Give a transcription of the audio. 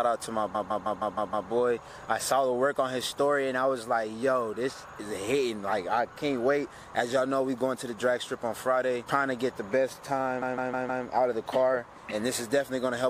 out to my boy. I saw the work on his story and I was like, yo, this is hitting. Like, I can't wait. As y'all know, we going to the drag strip on Friday, trying to get the best time out of the car. And this is definitely going to help